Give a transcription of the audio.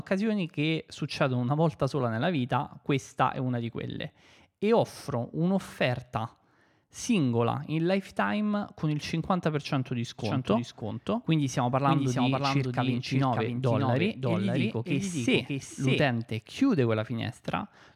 occasioni che succedono una volta sola nella vita, questa è una di quelle e offro un'offerta singola in lifetime con il 50% di sconto, quindi stiamo parlando di circa 29 dollari e gli dico che se l'utente chiude quella finestra